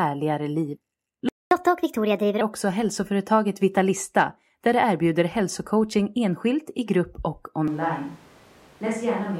härligare liv. Lotta och Victoria driver också hälsoföretaget Vitalista där de erbjuder hälsocoaching enskilt, i grupp och online. Läs gärna mer